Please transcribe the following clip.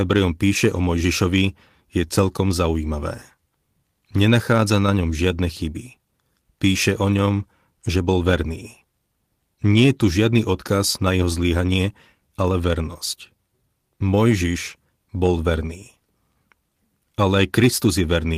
Hebrejom píše o Mojžišovi, je celkom zaujímavé. Nenachádza na ňom žiadne chyby. Píše o ňom, že bol verný. Nie je tu žiadny odkaz na jeho zlíhanie, ale vernosť. Mojžiš bol verný ale aj Kristus je verný,